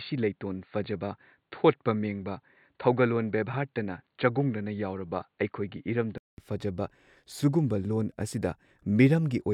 ꯂꯩꯁꯤ ꯂꯩꯇꯣꯟ ꯐꯖꯕ ꯊꯣꯠꯄ ꯃꯦꯡꯕ ꯊꯧꯒꯜꯂꯣꯟ ꯕꯦꯚꯥꯔꯇꯅ ꯆꯒꯨꯡꯅꯅ ꯌꯥꯎꯔꯕ ꯑꯩꯈꯣꯏꯒꯤ ꯏꯔꯝꯗꯝꯒꯤ ꯐꯖꯕ ꯁꯨꯒꯨꯝꯕ ꯂꯣꯟ ꯑꯁꯤꯗ ꯃꯤꯔꯝꯒꯤ